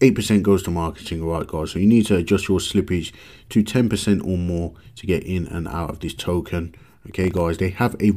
8% goes to marketing, alright guys. So you need to adjust your slippage to 10% or more to get in and out of this token. Okay guys, they have a